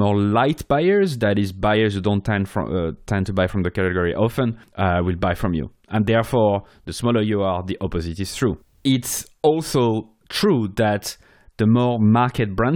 more light buyers, that is, buyers who don't tend, from, uh, tend to buy from the category often, uh, will buy from you. And therefore, the smaller you are, the opposite is true. It's also true that the more market brand